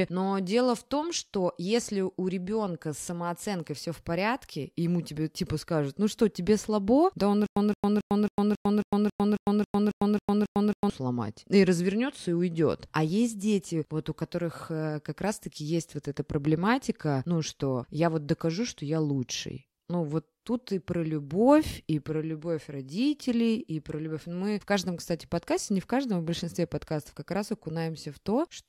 Но дело в том, что если у ребенка с самооценкой все в порядке, и ему тебе типа скажут, ну что, тебе слабо? Да он сломать. И развернется и уйдет. А есть дети, вот у которых э, как раз-таки есть вот эта проблематика, ну что, я вот докажу, что я лучший. Ну вот Тут и про любовь, и про любовь родителей, и про любовь. Ну, мы в каждом, кстати, подкасте, не в каждом, а в большинстве подкастов как раз окунаемся в то, что